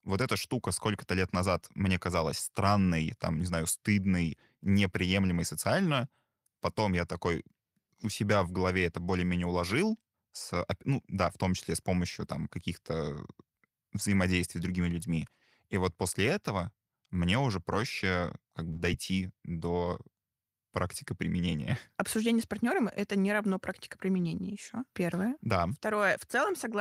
вот эта штука сколько-то лет назад мне казалась странной, там, не знаю, стыдной, неприемлемой социально. Потом я такой у себя в голове это более-менее уложил, с, ну, да, в том числе с помощью там каких-то взаимодействий с другими людьми. И вот после этого мне уже проще как бы дойти до практика применения. Обсуждение с партнером — это не равно практика применения еще. Первое. Да. Второе. В целом